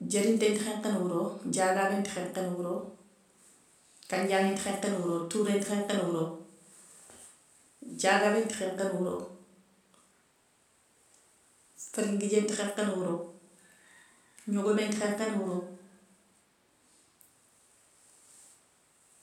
diérinté nti khénkhéné wouro, diagabé nti khékhéné wouro, kandiané nti khénkhéné wouro, touré nti khénkhéné wouro, diagabé nti khénkhéné wouro, férinnguidié nti khénkhéné wouro, gnogomé nti khénkhéné wouro